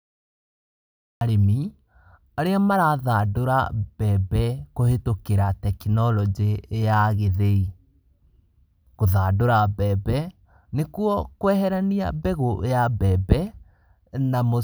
arĩmi arĩa marathandũra mbembe kũhĩtũkĩra tekinoronjĩ ya gĩthĩi. Gũthandũra mbembe nĩkuo kweherania mbegũ ya mbembe na